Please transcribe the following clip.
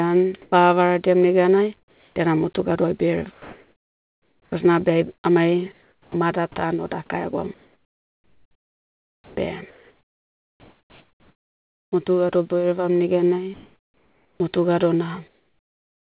dan, baha varadiam neganai, dia dan motu gadoai beherevam. Kos nabe aib- amai, mada tan o daka egwam. Beh, motu gado boerevam neganai, motu gado na,